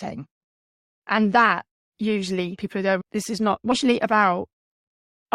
And that usually people go, This is not what usually about